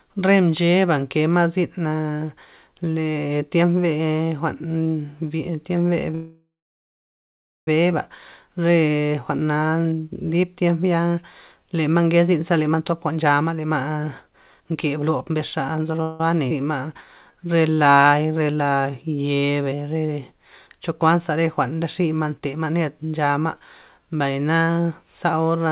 Re mcheba' nke ma' zyn aa- le tiemp be jwa'n mbi tiemp be'ba, re jwa'na dib tiem ya le ma' nke zyn za ntop ma' jwa'n nchama', le ma' nke lob mbez xa, nzo ro'a ne xima' re la'y re la' yebei' re cho kuanza jwa'n ndexi ma', nte ma' ned jwa'n cha ma', mbay na za or